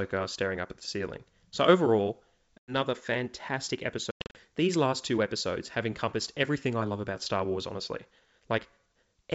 Ahsoka staring up at the ceiling. So, overall, another fantastic episode. These last two episodes have encompassed everything I love about Star Wars, honestly. Like,